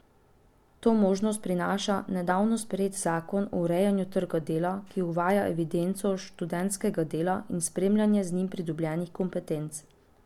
To možnost prinaša nedavno sprejet zakon o urejanju trga dela, ki uvaja evidenco študentskega dela in spremljanje z njim pridobljenih kompetenc.